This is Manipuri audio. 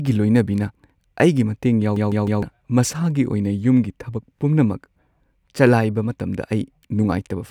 ꯑꯩꯒꯤ ꯂꯣꯏꯅꯕꯤꯅ ꯑꯩꯒꯤ ꯃꯇꯦꯡ ꯌꯥꯎꯗꯅ ꯃꯁꯥꯒꯤ ꯑꯣꯏꯅ ꯌꯨꯝꯒꯤ ꯊꯕꯛ ꯄꯨꯝꯅꯃꯛ ꯆꯂꯥꯏꯕ ꯃꯇꯝꯗ ꯑꯩ ꯅꯨꯉꯥꯏꯇꯕ